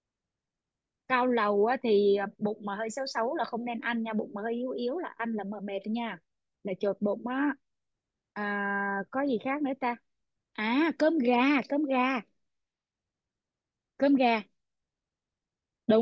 cao lầu á, thì bụng mà hơi xấu xấu là không nên ăn nha bụng mà hơi yếu yếu là ăn là mờ mệt nha là chột bụng á à, có gì khác nữa ta à cơm gà cơm gà cơm gà đúng